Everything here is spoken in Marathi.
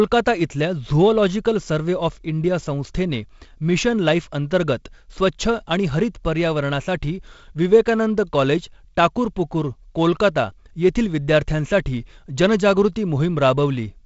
कोलकाता इथल्या झूऑलॉजिकल सर्वे ऑफ इंडिया संस्थेने मिशन लाईफ अंतर्गत स्वच्छ आणि हरित पर्यावरणासाठी विवेकानंद कॉलेज टाकुरपुकुर, कोलकाता येथील विद्यार्थ्यांसाठी जनजागृती मोहीम राबवली.